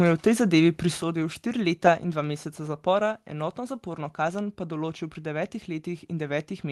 mu je v tej zadevi prisodil štiri leta in dva meseca zapora, enotno zaporno kazen pa določil pri devetih letih in devetih